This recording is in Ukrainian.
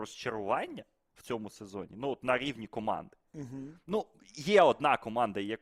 розчарування в цьому сезоні, ну от на рівні команди. Угу. Ну, є одна команда, яку